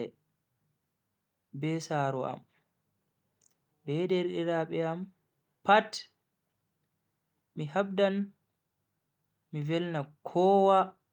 be saaro am, be derdiraabe am pat. Mi habdan mi velna kowa